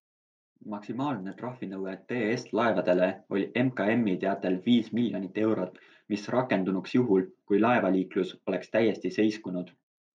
Maksimaalne trahvinõue TS Laevadele oli MKMi teatel viis miljonit eurot, mis rakendunuks juhul, kui laevaliiklus oleks täiesti seiskunud.